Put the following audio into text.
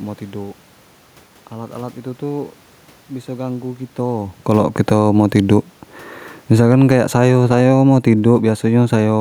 mau tiduk, alat-alat itu tu biso ganggu kito kalau kito mau tiduk, misal kan kayak sayo, sayo mau tiduk biaso nyo sayo